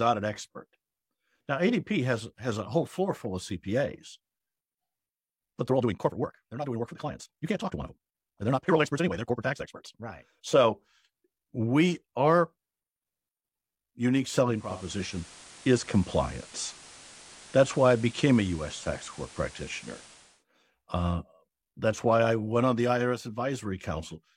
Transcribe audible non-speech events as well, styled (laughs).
not an expert. Now, ADP has, has a whole floor full of CPAs, but they're all doing corporate work. They're not doing work for the clients you can't talk to one of them. And they're not (laughs) payroll experts anyway, they're corporate tax experts. Right. So we our unique selling proposition is compliance. That's why I became a U.S. tax court practitioner. Uh, that's why I went on the IRS Advisory Council